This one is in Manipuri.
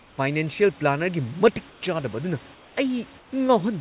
ꯐꯥꯏꯅꯥꯟꯁ꯭ꯌꯦꯜ ꯄ꯭ꯂꯥꯅꯔꯒꯤ ꯃꯇꯤꯛ ꯆꯥꯗꯕ ꯑꯗꯨꯅ ꯑꯩ ꯉꯥꯎꯍꯟꯗꯣꯔꯦ